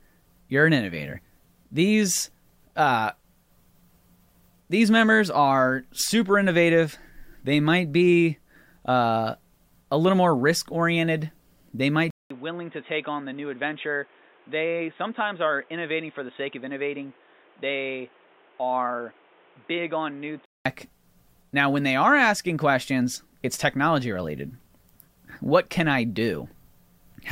you're an innovator. These uh, these members are super innovative. They might be uh, a little more risk oriented. They might be willing to take on the new adventure they sometimes are innovating for the sake of innovating. They are big on new tech. Now, when they are asking questions, it's technology related. What can I do?